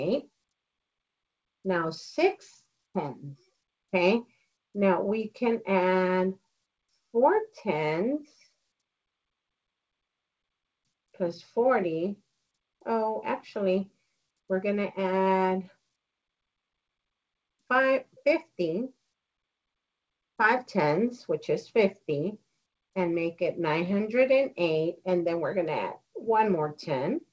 Now six tens, okay? Now we can add four tens plus 40 Oh, actually, we're going to add five, 50, 5 which is 50, and make it 908. And then we're going to add one more 10